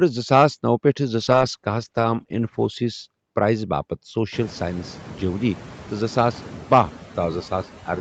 زٕساس نوَ پیٹھٕ زٕساس کَہہ ہس تام انفوسس پرائز باپتھ سوشل سائنسز جیوری تہٕ زٕساس بہہَ تا زٕساس